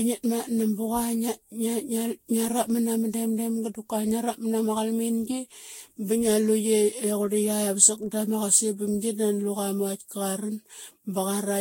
ngiatmatna ba qua ngia rap mana ma dem demga dap kua rap mana ma qalmingi ba ngia luqe i qurli qia ba sakdama qusim bamgi. Da nani luqa ma vaitka qaran ba qaraqi